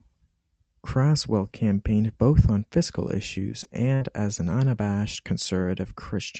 Craswell campaigned both on fiscal issues and as an unabashed conservative Christian.